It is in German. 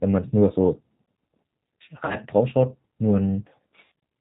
wenn man es nur so rein, draufschaut, nur einen